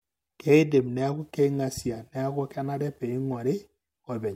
keidim niaku keingasia, niaku kenare peminguari openy.